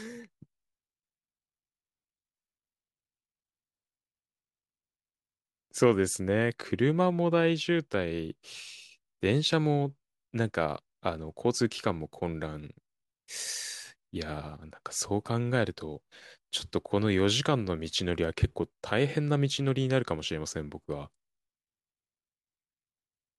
そうですね。車も大渋滞、電車も、なんか、あの、交通機関も混乱。いやー、なんかそう考えると、ちょっとこの4時間の道のりは結構大変な道のりになるかもしれません、僕は。